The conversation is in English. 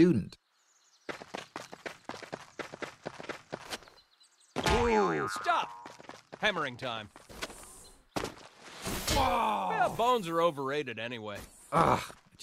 student. Stop! Hammering time. Whoa. bones are overrated anyway. Ugh,